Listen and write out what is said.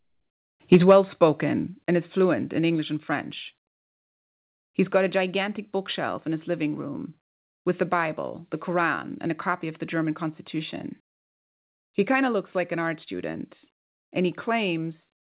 He's well spoken and is fluent in English and French. He's got a gigantic bookshelf in his living room with the Bible, the Koran, and a copy of the German Constitution. He kind of looks like an art student, and he claims